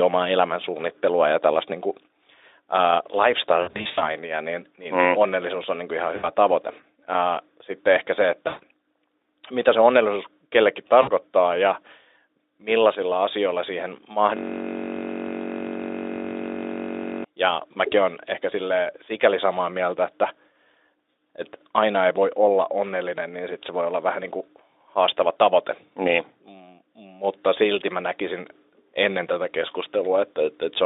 omaa elämän suunnittelua ja tällaista niin kuin, ää, lifestyle designia, niin, niin mm. onnellisuus on niin kuin ihan tavoite. Ää, sitten ehkä se, että mitä se onnellisuus kellekin tarkoittaa ja millaisilla asioilla siihen mahdollisesti ja mäkin on ehkä sille sikäli samaa mieltä, että, että aina ei voi olla onnellinen, niin sitten se voi olla vähän niin kuin haastava tavoite. Niin. M- mutta silti mä näkisin ennen tätä keskustelua, että, että, että se